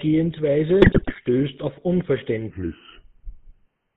Vorgehensweise stößt auf Unverständnis.